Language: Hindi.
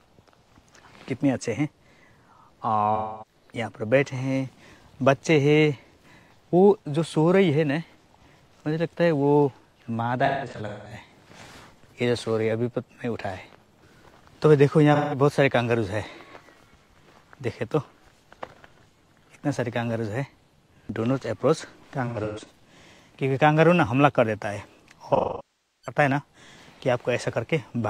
कितने अच्छे हैं और यहाँ पर बैठे हैं बच्चे हैं वो जो सो रही है ना मुझे लगता है वो मादा है जैसा लगता है ये जो सो रही है अभी पर तो नहीं उठा है तो देखो यहाँ बहुत सारे कांगरूज है देखे तो इतने सारे कांगारूज है डोनोज अप्रोच कांगारूज क्योंकि कांगारू ना हमला कर देता है करता है ना कि आपको ऐसा करके